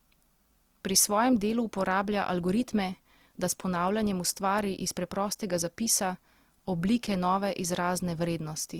Pri svojem delu uporablja algoritme, da s ponavljanjem ustvari iz preprostega zapisa, oblike nove izrazne vrednosti.